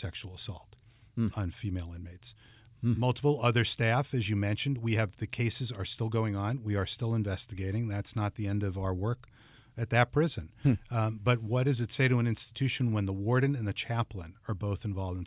sexual assault mm. on female inmates. Hmm. Multiple other staff, as you mentioned. We have the cases are still going on. We are still investigating. That's not the end of our work at that prison. Hmm. Um, but what does it say to an institution when the warden and the chaplain are both involved in